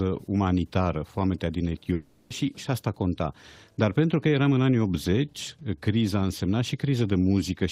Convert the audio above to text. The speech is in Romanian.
umanitară, foametea din Etiopia, deși și asta conta, dar pentru că eram în anii 80, criza însemna și criză de muzică